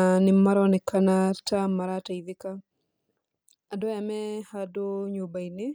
nĩ maronekana ta marateithĩka, andũ aya me handũ nyũmba-inĩ